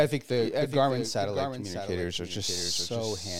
I think the, the Garmin satellite communicators are just